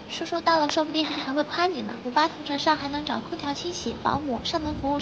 叔叔到了，说不定还会夸你呢。五八同城上还能找空调清洗、保姆、上门服务，